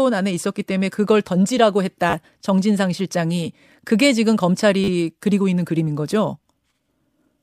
안에 있었기 때문에 그걸 던지라고 했다. 정진상 실장이 그게 지금 검찰이 그리고 있는 그림인 거죠.